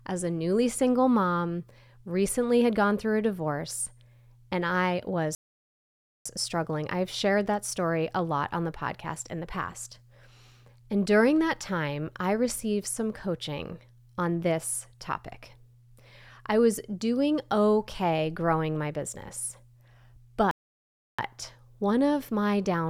as a newly single mom, recently had gone through a divorce, and I was struggling. I've shared that story a lot on the podcast in the past. And during that time, I received some coaching on this topic. I was doing okay growing my business, but one of my